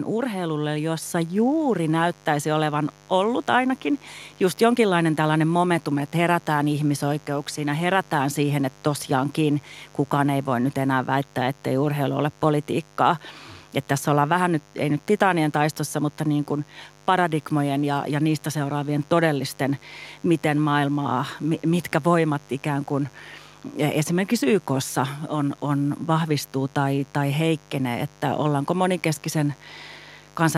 urheilulle, jossa juuri näyttäisi olevan ollut ainakin, just jonkinlainen tällainen momentum, että herätään ihmisoikeuksiin ja herätään siihen, että tosiaankin kukaan ei voi nyt enää väittää, ettei urheilu ole politiikkaa. Että tässä ollaan vähän nyt, ei nyt titanien taistossa, mutta niin kuin paradigmojen ja, ja niistä seuraavien todellisten, miten maailmaa, mitkä voimat ikään kuin esimerkiksi YKssa on, on vahvistuu tai, tai heikkenee, että ollaanko monikeskisen